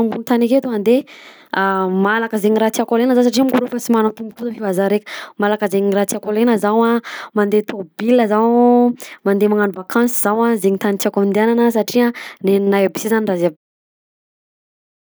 ambony tany aketo a de malaka zegny raha tiàko alaina zah satria io moko arô efa sy manatompo fa efa zah raiky malaka zay raha tiàko alaina zaho mandeh tomobile zaho mandeha magnano vakansy zaho zegny tany tiàko andehanana satria nenahy aby si zany raha jiaby jiaby zegny ita akeo